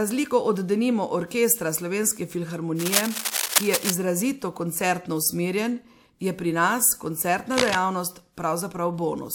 razliko od denimo Orkestra Slovenske filharmonije, ki je izrazito koncertno usmerjen, je pri nas koncertna dejavnost pravzaprav bonus.